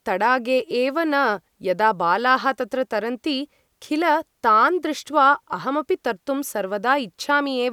तडागे एव न यदा बालाः तत्र तरन्ति खिल तान् दृष्ट्वा अहमपि तर्तुं सर्वदा इच्छामि